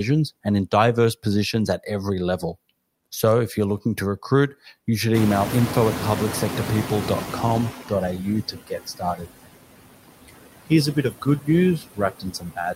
divisions and in diverse positions at every level. So if you're looking to recruit, you should email info at publicsectorpeople.com.au to get started. Here's a bit of good news wrapped in some bad news.